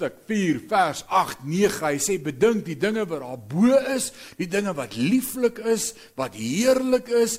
4 vers 8 9 hy sê bedink die dinge wat daar bo is die dinge wat lieflik is wat heerlik is